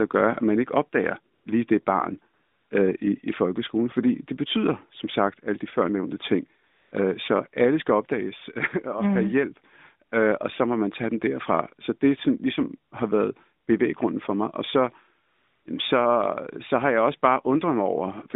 der gør, at man ikke opdager lige det barn øh, i, i folkeskolen, fordi det betyder, som sagt, alle de førnævnte ting. Øh, så alle skal opdages og mm. have mhm. hjælp, øh, og så må man tage den derfra. Så det er sådan, ligesom har været bevæggrunden for mig. Og så så, så har jeg også bare undret mig over, for